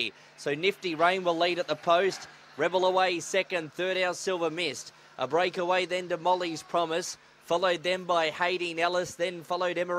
So Nifty Rain will lead at the post. Rebel away second, third our Silver Mist. A breakaway then to Molly's Promise followed then by Hayden Ellis, then followed Emerina